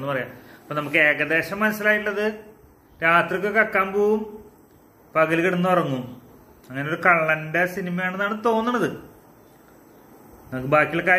എന്ന് പറയാം അപ്പൊ നമുക്ക് ഏകദേശം മനസ്സിലായിട്ടുള്ളത് രാത്രിക്ക് കക്കാൻ പോവും പകൽ കിടന്നുറങ്ങും അങ്ങനെ ഒരു കള്ളന്റെ സിനിമയാണെന്നാണ് തോന്നുന്നത് നമുക്ക് ബാക്കിയുള്ള